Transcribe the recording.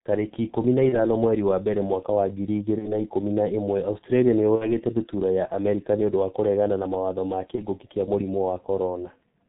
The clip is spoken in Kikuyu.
tarĩki ikũmi na ithano mweri wa mbere mwaka wa ngiri igĩrĩ ikũmi na ĩmweAustralia nĩ yũragĩte ndutura ya Amerika 'nĩ ũndũ wa kũregana mawatho ma kĩngũki kia mũrimũ wa CORONA